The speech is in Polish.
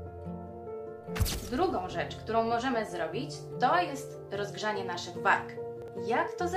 Drugą rzecz, którą możemy zrobić, to jest rozgrzanie naszych warg. Jak to